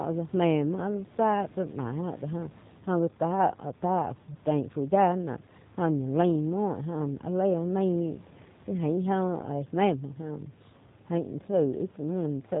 áh gá méh muo áh tsáh tsá na dóh jo ja ta-ta tein fu yá muo jóh ñi laim muo joh náh áh li úh naim do tsi jain óh aig néh muo aín zaig íh tsá múh